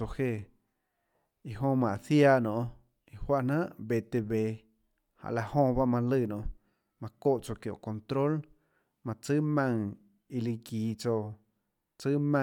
tsouã jéã ie jonã mánhå ziaã nionê iã juáhå jnanhà vtv janê laã jonã pahâ manã lùã nionê manã çóhã tsouã çióhå control manã tsùà maùnã ie lùã guiå tsouã tsùà maùnã